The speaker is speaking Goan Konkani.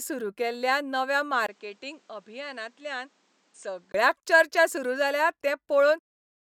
सुरू केल्ल्या नव्या मार्केटिंग अभियानांतल्यान सगळ्याक चर्चा सुरू जाल्या तें पळोवन